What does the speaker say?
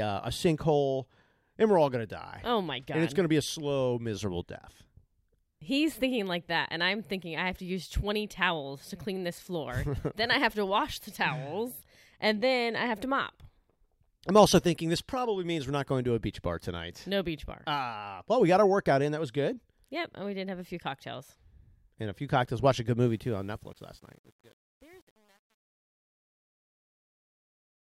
uh, a sinkhole, and we're all going to die. Oh my god! And it's going to be a slow, miserable death." He's thinking like that, and I'm thinking I have to use 20 towels to clean this floor. then I have to wash the towels, and then I have to mop. I'm also thinking this probably means we're not going to a beach bar tonight. No beach bar. Ah, well, we got our workout in. That was good. Yep, and we did have a few cocktails. And a few cocktails. Watch a good movie too on Netflix last night. It was good. There's nothing worse than starting a movie at 9:30